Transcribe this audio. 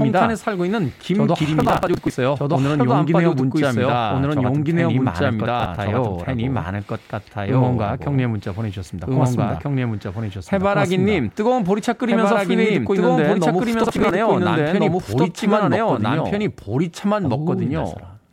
송탄에 살고 있는 김길입니다. 저도 하루도 안 빠지고 듣고 있어요. 오늘은 용기 내어 문자입니다. 저 같은 팬이 많을 것 같아요. 라고 응원과 격려의 문자 보내주셨습니다. 고맙습니다. 해바라기님, 뜨거운 보리차 끓이면서 프리웨이 듣고 있는데 너무 후덥지근하네요. 남편이 보리차만 먹거든요. 어우, 옛날 사람,